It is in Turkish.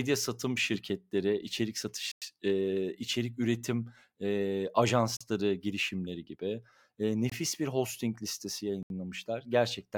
satım şirketleri, içerik satış, e, içerik üretim e, ajansları, girişimleri gibi e, nefis bir hosting listesi yayınlamışlar. Gerçekten